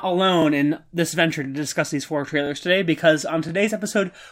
alone in this venture to discuss these four trailers today because on today's episode,